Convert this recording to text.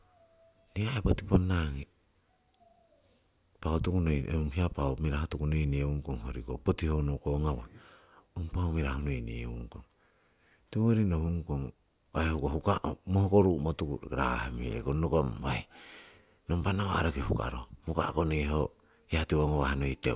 nii aii poti ponnangi paau toku noi ong hiya paau mirahu toku noi newungkong hoyoriko poti hoyoriko ngawah ong paau noi mirahu noi newungkong. Tiwongori nohungkong huka mohkoruumo tuku raahme'kong nokommo weih nompa nawa'roki hukaro, huka'ku nii ho hiya towingawah noi